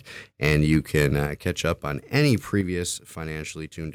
and you can uh, catch up on any previous financially tuned